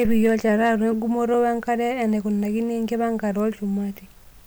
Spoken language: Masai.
Kepiki olchata atua engumoto wenkare enaa enaikunakaki tenkipangare oolchumati.